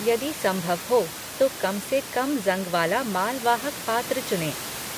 यदि संभव हो तो कम से कम ज़ंग वाला मालवाहक पात्र चुनें।